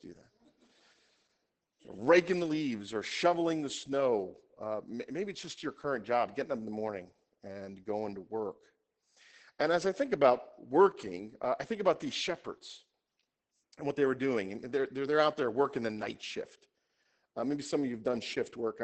do that raking the leaves or shoveling the snow. Uh, maybe it's just your current job, getting up in the morning and going to work. And as I think about working, uh, I think about these shepherds and what they were doing. And they're, they're, they're out there working the night shift. Uh, maybe some of you have done shift work.